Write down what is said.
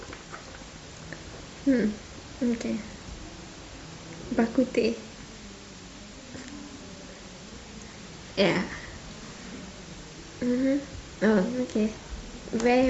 hmm okay bak-kut-teh ya mmhmm um okay where